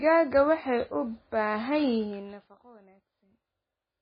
Digaagga waxay u baahan yihiin nafaqo wanaagsan.